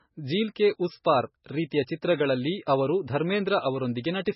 zeal Ke Us Paar ರೀತಿಯ ಚಿತ್ರಗಳಲ್ಲಿ ಅವರು ಧರ್ಮೇಂದ್ರ ಅವರೊಂದಿಗೆ